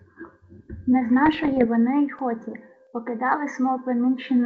— Не з нашої вини й хоті покидали смо племінщину